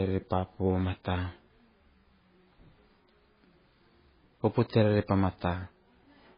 eara repa popo vamata, popo teara repa mata